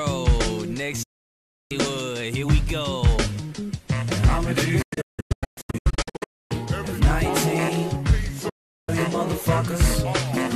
road. Next Hollywood, here we go. I'ma deal with life, me. 19 million motherfuckers,